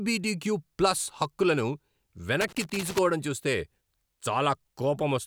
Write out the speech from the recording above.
LGBTQ plus హక్కులను వెనక్కి తీసుకోవడం చూస్తే చాలా కోపమొస్తోంది.